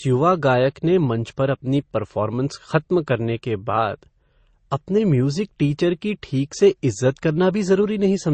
युवा गायक ने मंच पर अपनी परफ़ॉर्मेंस खत्म करने के बाद अपने म्यूज़िक टीचर की ठीक से इज़्ज़त करना भी ज़रूरी नहीं